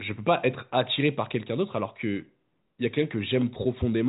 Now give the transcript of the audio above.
je peux pas être attiré par quelqu'un d'autre alors que il y a quelqu'un que j'aime profondément,